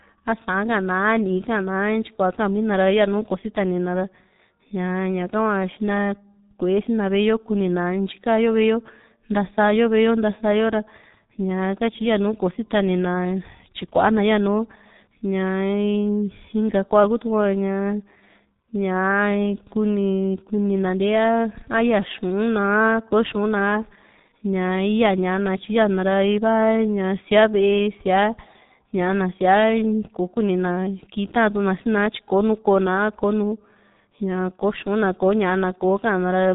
a Sa'an ka´an a nii ka´an a ntyi kua kamina ra yanu kò´o sitani na ra ña ña´ka hua xina kuee sina ve´e yo kuni na ntyi kayo ve´e yo ntasa yo ve´e yo ntasa yo ra ñaa ka tyi yanu kò´o sitani na tyikuana yanu ñaa in inka kuakutua ñaa ña kuni kuninte a a ya xu´un na akò´o xu´un na a yaa ña´na tyi yana ra iva ña siaa ve´e sia ñaa na sia kokuni na kitaatu na siina tyi kò´o nu kona a kò´o ña kò´o xu´un na kò´o ña´na kò´o ka´na ra